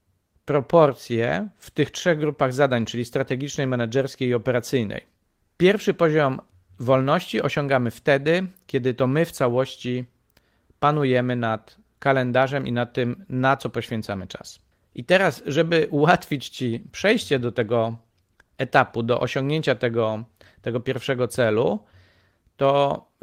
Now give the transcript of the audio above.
proporcje w tych trzech grupach zadań, czyli strategicznej, menedżerskiej i operacyjnej. Pierwszy poziom wolności osiągamy wtedy, kiedy to my w całości panujemy nad kalendarzem i nad tym, na co poświęcamy czas. I teraz, żeby ułatwić ci przejście do tego etapu, do osiągnięcia tego, tego pierwszego celu, to